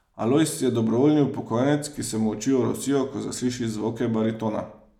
Alojz je dobrovoljni upokojenec, ki se mu oči orosijo, ko zasliši zvoke baritona.